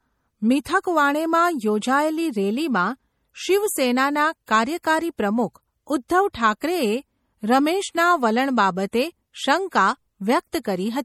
મિથગવાણેમાં, યોજાયેલી રેલીમાં, શિવસેનાના, કાર્યકારી પ્રમુખ, ઉદ્ધવ ઠાકરેએ, રમેશના વલણ બાબતે, શંકા, વ્યક્ત કરી